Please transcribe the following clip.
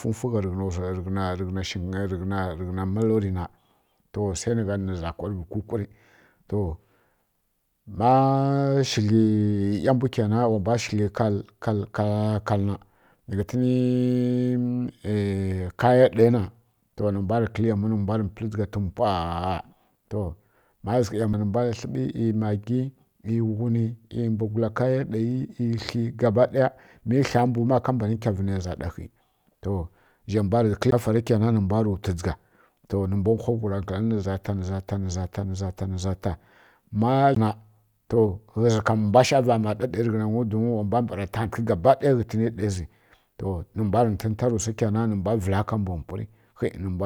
mfwumfwu gha rǝghǝna malori na to sai nǝghǝ nanǝ nǝ za kwarvǝ kwukwuri to ma shǝgli ˈya mbwu kenan nǝ mbwa shǝgli tal tal tal tal talna ghǝtǝni ˈyi kaya ɗai na to nǝ mbwa rǝ kǝl yamwi nǝ mbwa rǝ mpǝl dzǝgha sǝmpaa to ma mbwa zǝghai yamwazha nǝmbwa tlǝɓi magi ˈyi ghuni ghǝni mbwagula kaya ɗai dzǝgha ˈyi kli ngaba ɗaya a mbanǝ kyavǝ nai za ɗa khǝi to zhai mbwa rǝ gha kǝl shinƙafara ghǝza ghǝ nǝ mbwa rǝ wtu dzǝgha to nǝ mba wha wghu ra nkǝlangyi nǝ mbwarǝ gǝla nǝza ta nǝ za ta ma na to ghǝzu kam mbwa shava ˈma ɗa ɗayi rǝghǝnangyu wa mbwa mbara tantǝghǝ ghǝna ɗayazi to nǝ mbwa rǝ nta nta ka mbwi kainan mbwa pwuri nikha pwuri, kha nǝ mbwa